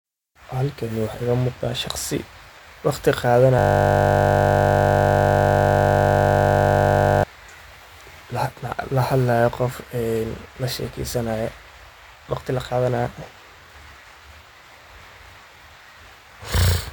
Halkani waxa iga muqda shaqsi wakhti qaadanayo la hadlayo qof la shekeysanayo wakhti laqaadanayo.